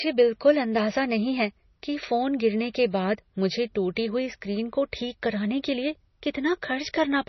बिलकुल अंदाज़ा नहीं है कि फोन गिरने के बाद मुझे टूटी हुई स्क्रीन को ठीक कराने के लिए कितना खर्च करना